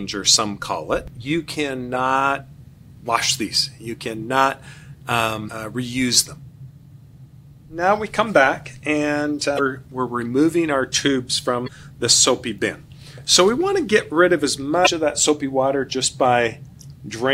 some call it, you cannot wash these. You cannot um, uh, reuse them now we come back and uh, we're, we're removing our tubes from the soapy bin. So we want to get rid of as much of that soapy water just by